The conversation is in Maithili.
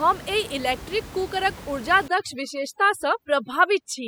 हम एहि इलेक्ट्रिक कुकरक ऊर्जा दक्ष विशेषतासँ प्रभावित छी!